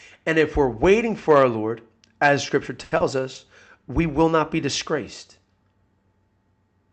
And if we're waiting for our Lord, as Scripture tells us, we will not be disgraced.